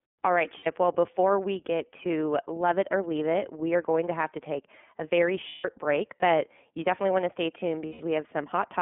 All right, Chip. Well, before we get to love it or leave it, we are going to have to take a very short break, but you definitely want to stay tuned because we have some hot